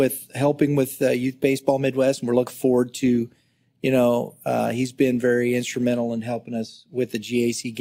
with helping with uh, Youth Baseball Midwest, and we're looking forward to you know, uh, he's been very instrumental in helping us with the GAC